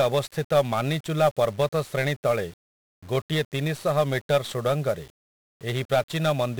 ଅବସ୍ଥିତ ମାନିଚୂଲା ପର୍ବତଶ୍ରେଣୀ ତଳେ ଗୋଟିଏ ତିନିଶହ ମିଟର ସୁଡ଼ଙ୍ଗରେ ଏହି ପ୍ରାଚୀନ